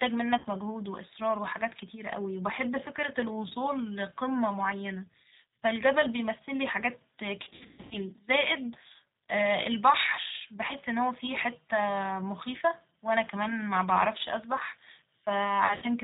منك مجهود وإصرار وحاجات كتيرة أوي ، وبحب فكرة الوصول لقمة معينة ، فالجبل بيمثلي حاجات كتير جميل ، زائد البحر بحس إن هو فيه حتة مخيفة وأنا كمان مبعرفش أسبح ، فعلشان